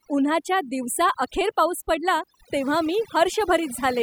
उन्हाच्या दिवसा अखेर पाऊस पडला तेव्हा मी हर्षभरित झाले.